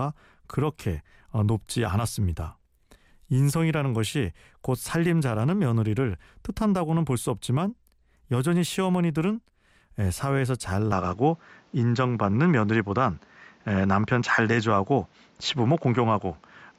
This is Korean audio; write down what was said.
그렇게 어, 높지 않았습니다. 인성이라는 것이 곧 살림 잘하는 며느리를 뜻한다고는 볼 수 없지만 여전히 시어머니들은 예, 사회에서 잘 나가고 인정받는 며느리보단 남편 잘 내조하고 시부모 공경하고